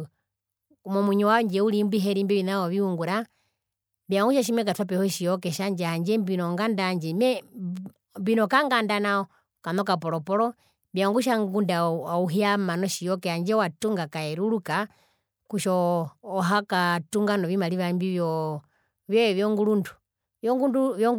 uriri mbiheri imbi ovina vyo viungura mbivanga kutja tjimekatwapehi otjiyoke tjandje handje mbino nganda yandje mehee mbino kanganda nao okana okaporoporo mbivanga kutja ngunda auhiyamana otjiyoke handje watunga kaeruruka kutja oo ohakatunga novimariva imbi vyoo vywee vyongurundu,